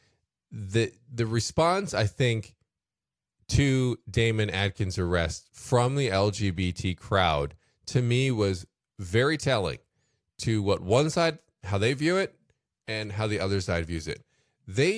the the response I think to Damon Atkins' arrest from the LGBT crowd to me was very telling to what one side how they view it and how the other side views it. They